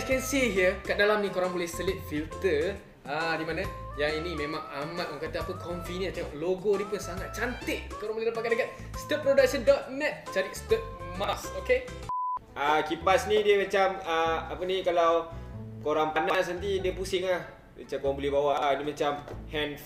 can see here, kat dalam ni korang boleh selit filter Ah, di mana? Yang ini memang amat orang kata apa convenient. Tengok logo dia pun sangat cantik. Korang boleh dapatkan dekat stepproduction.net. Cari step mask, okay? uh, kipas ni dia macam uh, apa ni kalau korang panas nanti dia pusing ah. Macam korang boleh bawa ah uh, dia macam hand